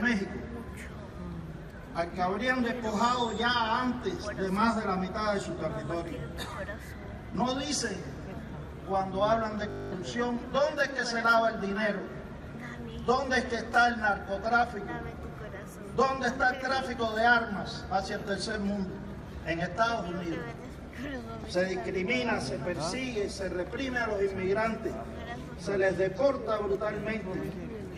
México al que habrían despojado ya antes de más de la mitad de su territorio. No dicen cuando hablan de corrupción dónde es que se lava el dinero, dónde es que está el narcotráfico, dónde está el tráfico de armas hacia el tercer mundo, en Estados Unidos. Se discrimina, se persigue, se reprime a los inmigrantes, se les deporta brutalmente,